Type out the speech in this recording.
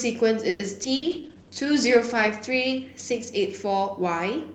sequence is T two zero five three six eight four Y